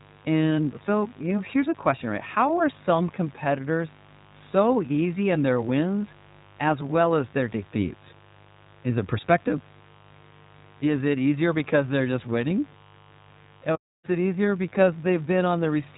And so, you know, here's a question, right? How are some competitors so easy in their wins as well as their defeats? Is it perspective? Is it easier because they're just winning? Or is it easier because they've been on the